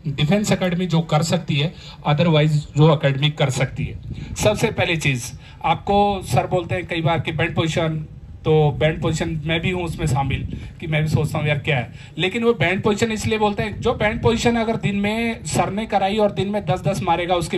defence academy जो कर सकती है अदरवाइज जो अकेडमी कर सकती है सबसे पहली चीज़ आपको सर बोलते हैं कई बार कि बेंड पोजिशन तो बैंड पोजीशन मैं भी हूँ उसमें शामिल कि मैं भी सोचता हूँ यार क्या है लेकिन वो बैंड पोजीशन इसलिए बोलते हैं जो बैंड पोजीशन अगर दिन में सर ने कराई और दिन में दस दस मारेगा उसकी